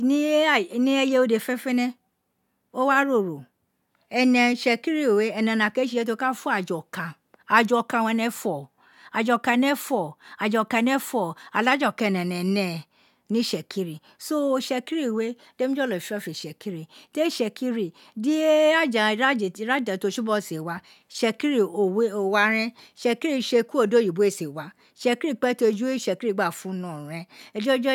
we dede fenefene o wa roro ene itsekiri ne ene re tse irefe to ka fo aja oka, ajaa okin owun ene fo aja okom ene fo aju oka ene fo, alaja oku owun ene ne ni itsekin so itsekiri tan itsekiri di ir aja irafa fo tsibogho de si wa, itsekiri o waren, itsekiri tse kuro di oyibo ee si wa itsèku kpe ti ejo itsekiri gba ti ejo itsekiri gba funo ren eja eju